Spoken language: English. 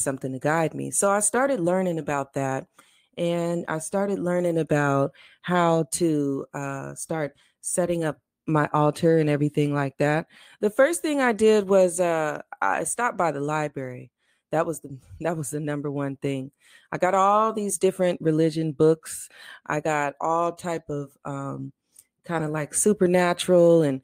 something to guide me. So I started learning about that, and I started learning about how to uh, start setting up my altar and everything like that. The first thing I did was uh, I stopped by the library. That was the that was the number one thing. I got all these different religion books. I got all type of um, kind of like supernatural and